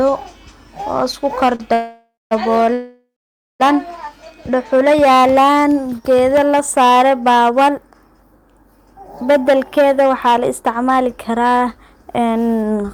oo isku kor dabolan, dhula yalan oo geda lasare ,bedelkeda waxa laisticmali karaa